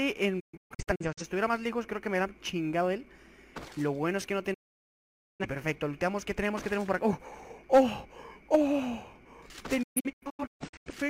en poca distancia O sea, si estuviera más lejos creo que me hubiera chingado él lo bueno es que no tenga perfecto, looteamos que tenemos? que tenemos por acá? ¡Oh! ¡Oh! ¡Oh! Tenía mi car Perfecto,